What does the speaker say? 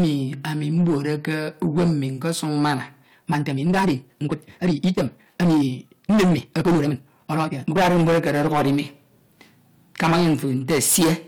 emi nkobode k’uwem nkosuk mmana ma nte ami ndade e ekud edi etem emi nne mmi okonode min ọdọhọde ete mokud arimbud emi ọdọduk edi mi kama anyin mfo nfe sùe